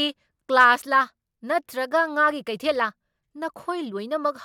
ꯀ꯭ꯂꯥꯁꯂ ꯅꯠꯇ꯭ꯔꯒ ꯉꯥꯒꯤ ꯀꯩꯊꯦꯜꯂ? ꯅꯈꯣꯏ ꯂꯣꯏꯅꯃꯛ